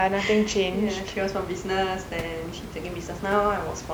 she was from Business then she taking business now I was from